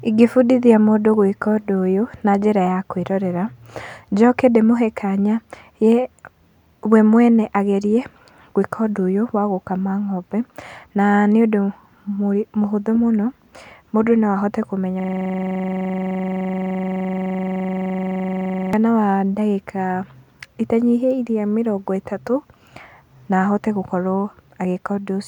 Ĩngĩbundithia mũndũ gwĩka ũndũ ũyũ na njĩra ya kwĩrorera. Njoke ndĩmũhe kanya we mwene agerie gwĩka ũndũ ũyũ wa gũkama ng'ombe. Na nĩũndũ mũhũthũ mũno, mũndũ no ahote kũmenya mũigana wa ndagĩka itanyihiĩre mirongo ĩtatũ, na ahote gũkorwo agĩka ũndũ